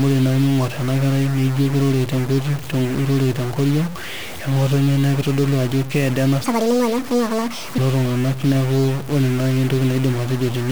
ore na pingur enakerai irure tenkoriong engotonye neaku eningur duo nai ijo kitau kelakwa enasafari naingwa nyoo kulo tunganak neaku ore nai entoki naidima atejo ijo